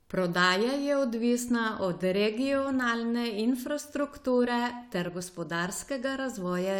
Prodaja je odvisna od regionalne infrastrukture ter gospodarskega razvoja